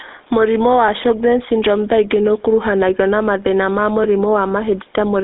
Mũrimũ wa Sjorgen's syndrome thaingĩ nĩ ũkuruhanagio na mathina ma mũrimũ wa mahĩndĩ ta